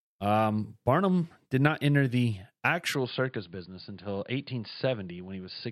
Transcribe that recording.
Um, Barnum did not enter the actual circus business until 1870 when he was 60